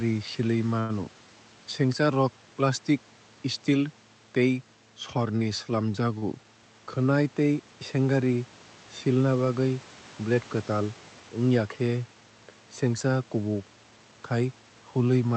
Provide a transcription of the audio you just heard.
silwui mano. Sengsa rok plastic steel tei sor ni swlamjakgo. Khwnai tei sengari silna bagwui blade kwtal wngya khe sengsa kubuk khai hului ma